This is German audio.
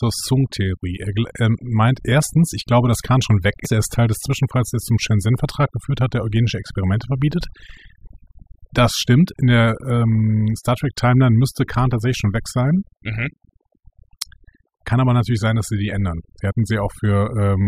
zur Sung-Theorie. Er äh, meint erstens, ich glaube, dass Kahn schon weg Er ist Teil des Zwischenfalls, der zum Shenzhen-Vertrag geführt hat, der eugenische Experimente verbietet. Das stimmt. In der ähm, Star Trek Timeline müsste Khan tatsächlich schon weg sein. Mhm. Kann aber natürlich sein, dass sie die ändern. Sie hatten sie auch für ähm,